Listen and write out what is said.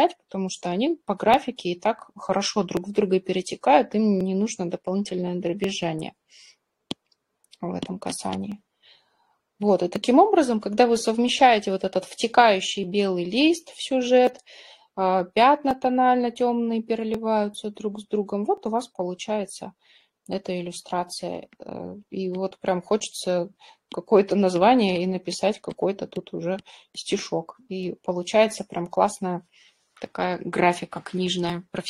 потому что они по графике и так хорошо друг в друга перетекают, им не нужно дополнительное дробежание в этом касании. Вот, и таким образом, когда вы совмещаете вот этот втекающий белый лист в сюжет, а, пятна тонально темные переливаются друг с другом. Вот у вас получается эта иллюстрация. Э, и вот прям хочется какое-то название и написать какой-то тут уже стишок. И получается прям классная такая графика книжная,